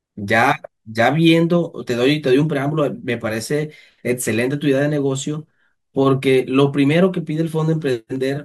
Ya, ya viendo, te doy, te doy un preámbulo, eh, me parece excelente tu idea de negocio, porque lo primero que pide el Fondo Emprender,